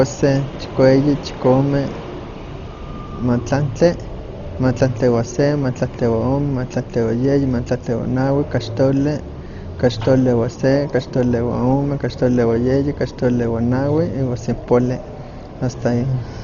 chikuasen, chikueyi, chikome, mahtlantli, matlantli wan se, mahtlaktli wan ome, mahtlaktli wan yeyi, mahtlaktli wan nawi, kaxtoli, kaxtoli wan se, kaxtoli wan ome, kaxtoli wan yeyi, kaxtoli wan nawi, iwam sempoalli, hasta ahí.